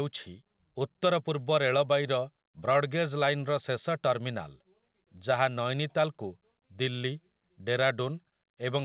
ହେଉଛି ଉତ୍ତରପୂର୍ବ ରେଳବାଇର ବ୍ରଡଗେଜ୍ ଲାଇନ୍‌ର ଶେଷ ଟର୍ମିନାଲ୍ ଯାହା ନୈନିତାଲ୍‌କୁ ଦିଲ୍ଲୀ, ଡେରାଡୁନ୍, ଏବଂ